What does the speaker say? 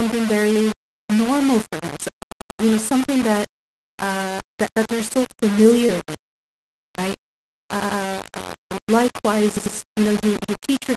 something very normal for them. So, you know, something that uh, that that they're so familiar with, right? uh, uh, likewise, you know, you you teach your